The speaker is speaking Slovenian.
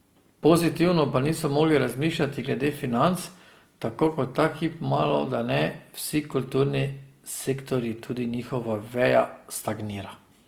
Pozitivno pa niso mogli razmišljati glede financ, tako kot ta hip malodane vsi kulturni sektorji tudi njihova veja stagnira.